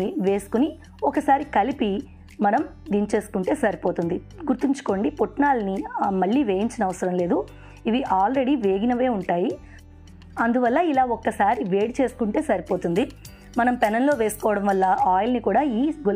వేసుకుని ఒకసారి కలిపి మనం దించేసుకుంటే సరిపోతుంది గుర్తుంచుకోండి పుట్నాల్ని మళ్ళీ వేయించిన అవసరం లేదు ఇవి ఆల్రెడీ వేగినవే ఉంటాయి అందువల్ల ఇలా ఒక్కసారి వేడి చేసుకుంటే సరిపోతుంది మనం పెనంలో వేసుకోవడం వల్ల ఆయిల్ని కూడా ఈ